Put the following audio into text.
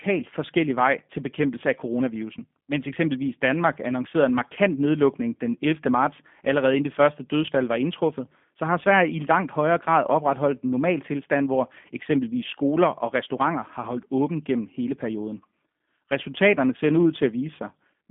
radikalt forskellig vej til bekæmpelse af coronavirusen – mens eksempelvis Danmark annoncerede en markant nedlukning den 11. marts, allerede inden det første dødsfald var indtruffet, så har Sverige i langt højere grad opretholdt en normal tilstand, hvor eksempelvis skoler og restauranter har holdt åben gennem hele perioden. Resultaterne ser nu ud til at vise sig.